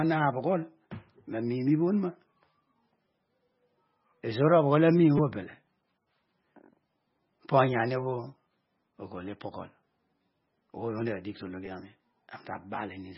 roana bho ghol roanmi ibho huroa ezoor obhoghol amin obho bele? Po oyamobho oyhol ipoghol obhowadiyh tologhi a wi aami tabali